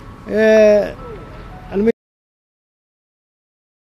آه، الميساج